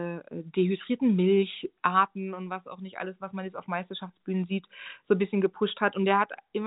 äh, dehydrierten Milcharten und was auch nicht alles, was man jetzt auf Meisterschaftsbühnen sieht, so ein bisschen gepusht hat. Und der hat immer